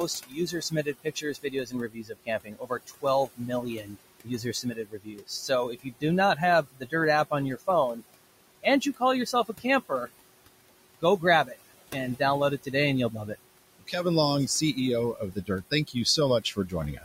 user submitted pictures, videos, and reviews of camping, over 12 million user submitted reviews. So if you do not have the Dyrt app on your phone and you call yourself a camper, go grab it and download it today and you'll love it. Well, Kevin Long, CEO of The Dyrt, thank you so much for joining